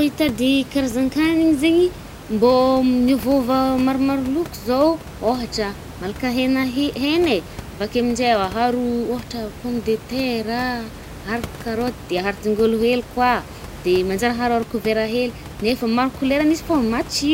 itady i karazan-kanigny zaigny i, mbô miovaova maromaro loko zao. Ôhatra: malaka hegna he-hegna e avake aminje aharo ôhatra ponme de terre ah, ari-karôty de ari-dingolo hely koà, de manjary haro haricot vert hely, nefa maro couleur anizy fô matsiro